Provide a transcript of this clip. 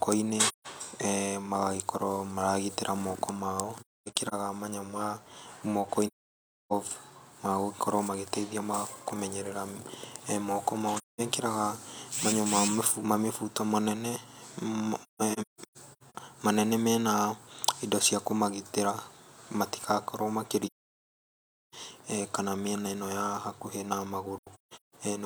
moko-inĩ, magagĩkorwo maragitĩra moko mao, nĩ mekĩraga manyamũ ma moko-inĩ ngirovu ma gũgĩkorwo magĩteithia kũmenyerera moko mao. mekĩraga mamĩbuto manene mena indo cia kũmagitĩra matigakorwo makĩringwo kana mĩena ĩno ya hakũhĩ na magũrũ. Nĩ